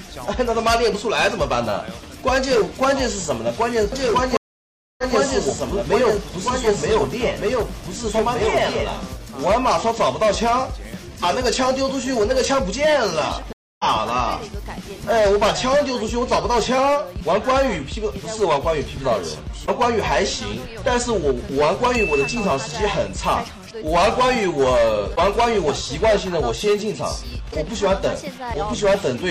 哎，那他妈练不出来怎么办呢？关键关键是什么呢？关键关键是我不没有不是说没有练，是他妈练了，玩马超找不到枪。把那个枪丢出去，我那个枪不见了，哪了？哎，我把枪丢出去，我找不到枪。玩关羽劈不不是玩关羽劈不到人，玩关羽还行，但是我我玩关羽我的进场时机很差。我玩关羽，我玩关羽，我习惯性的我先进场，我不喜欢等，我不喜欢等队